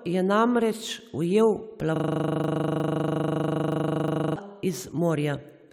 je namreč ujel plavut, iz morja.